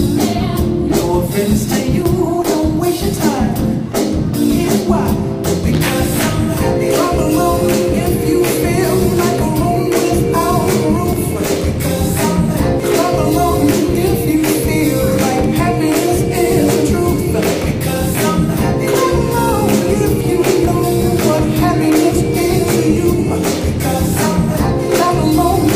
Greatest